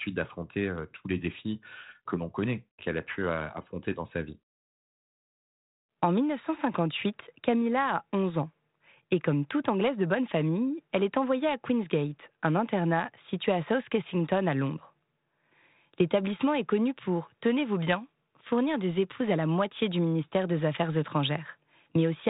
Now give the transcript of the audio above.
d'affronter tous les défis que l'on connaît qu'elle a pu affronter dans sa vie en 1958, Camilla a 11 ans. Et comme toute Anglaise de bonne famille, elle est envoyée à Queensgate, un internat situé à South Kensington à Londres. L'établissement est connu pour, tenez-vous bien, fournir des épouses à la moitié du ministère des Affaires étrangères, mais aussi